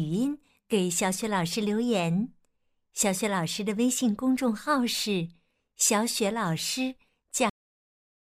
音给小雪老师留言。小雪老师的微信公众号是“小雪老师讲事